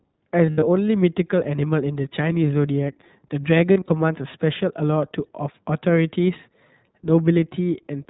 as the only mythical animal in the Chinese Zodiac the Dragon commands a special allure to of authorities nobility and